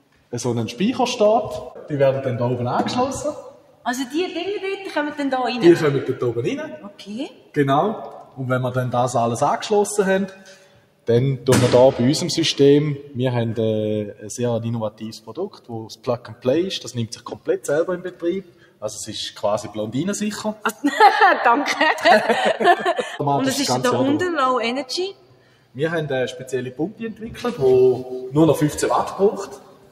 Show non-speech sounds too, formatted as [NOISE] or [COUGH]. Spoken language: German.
so ein Speicher steht. Die werden dann hier oben angeschlossen. Also die Dinge dort kommen dann hier rein? Die kommen dann oben rein. Okay. Genau. Und wenn wir dann das alles angeschlossen haben, dann tun wir hier bei unserem System, wir haben äh, ein sehr innovatives Produkt, das Plug and Play ist, das nimmt sich komplett selber in Betrieb. Also es ist quasi Blondine sicher. [LAUGHS] Danke. Und es ist da unten Low Energy? Wir haben eine spezielle Pumpe entwickelt, die nur noch 15 Watt braucht.